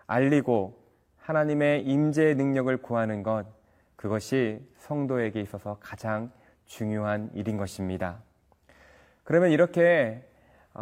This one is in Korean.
알리고 하나님의 임재 능력을 구하는 것, 그것이 성도에게 있어서 가장 중요한 일인 것입니다. 그러면 이렇게